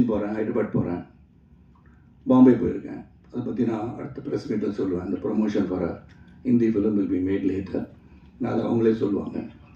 போகிறேன் ஹைதராபாத் போகிறேன் பாம்பே போயிருக்கேன் அதை பற்றி நான் அடுத்த ப்ரெஸ் மீட்டில் சொல்லுவேன் அந்த promotion for Hindi film will be made later நான் அதை அவங்களே சொல்லுவாங்க